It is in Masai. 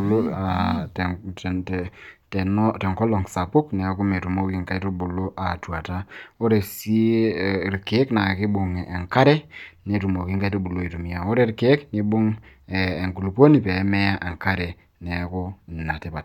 tenkolong sapuk neeku metumoki nkaitubulu aatuata. Ore sii ilkeek naa keibung' enkare netumoki nkaitubulu aitumia. Ore ilkeek neibung' enkulupuoni peemeya enkare neeku ina tipat.